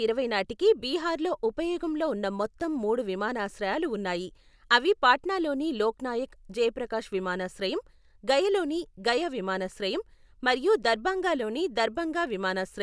ఇరవై నాటికి బీహార్లో ఉపయోగంలో ఉన్న మొత్తం మూడు విమానాశ్రయాలు ఉన్నాయి, అవి పాట్నాలోని లోక్ నాయక్ జయప్రకాశ్ విమానాశ్రయం, గయలోని గయ విమానాశ్రయం మరియు దర్భంగాలోని దర్భంగా విమానాశ్రయం.